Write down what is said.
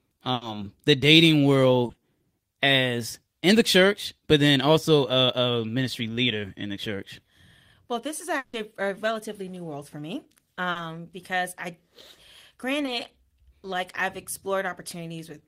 um, the dating world as in the church, but then also a, a ministry leader in the church? Well, this is actually a, relatively new world for me um, because I, granted, like I've explored opportunities with